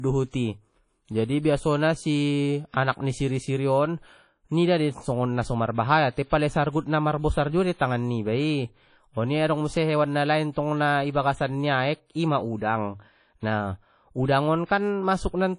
duhut i jadi biasona si anak ni siri siri on nida dei songon na so marbahaya te pala i sargutna marbosar juo dei tangan niba i oni adong muse hewan na lain tong na di bagasan ni aek ima udang, na udang on kan masukna